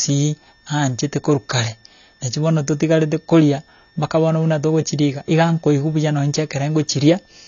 aanchete korwa kare. Nachi bono totigarete koria, mpaka bono buna togochiria iga, iga nkoigwa buya nonye nche nkochiria,